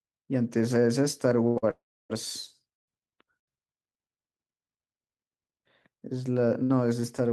Y antes a esa Star Wars. Es la... No, es Star